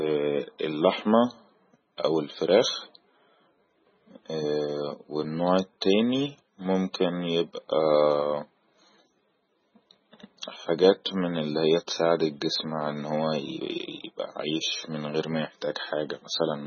اللحمة او الفراخ ءء والنوع التاني